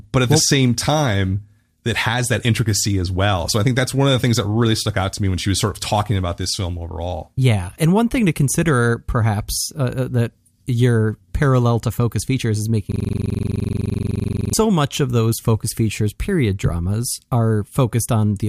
but at well, the same time, that has that intricacy as well. So I think that's one of the things that really stuck out to me when she was sort of talking about this film overall. Yeah, and one thing to consider, perhaps, uh, uh that your parallel to focus features is making so much of those focus features period dramas are focused on the